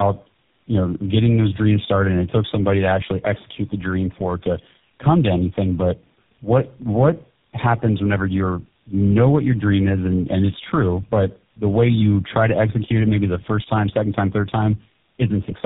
about, you know, getting those dreams started and it took somebody to actually execute the dream for it to come to anything. But what, what happens whenever you're, you know what your dream is and, and it's true, but the way you try to execute it, maybe the first time, second time, third time isn't